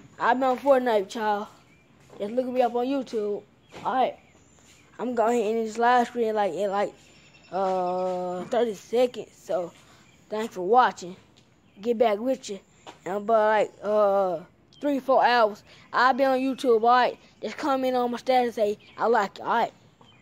I've been on Fortnite, y'all. Just look me up on YouTube. Alright, I'm going to this live stream like, in like, uh, 30 seconds. So, thanks for watching. Get back with you and but like uh three four hours, I'll be on YouTube. All right, just come in on my status. Say I like you. All right,